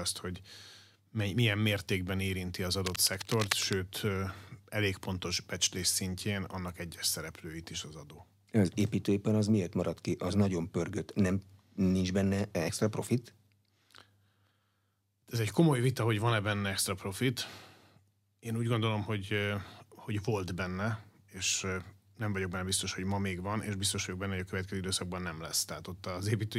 azt, hogy milyen mértékben érinti az adott szektort, sőt, elég pontos becslés szintjén annak egyes szereplőit is az adó. Az építőipar az miért maradt ki? Az nagyon pörgött. Nem nincs benne extra profit? Ez egy komoly vita, hogy van-e benne extra profit. Én úgy gondolom, hogy, hogy volt benne, és nem vagyok benne biztos, hogy ma még van, és biztos vagyok benne, hogy a következő időszakban nem lesz. Tehát ott az